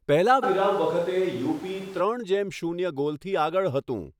પહેલા વિરામ વખતે, યુપી ત્રણ જેમ શૂન્ય ગોલથી આગળ હતું.